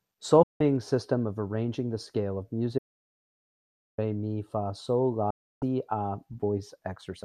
Solfaing system of arranging the scale of music re, mi, fa, sol, la, si a voice exercise.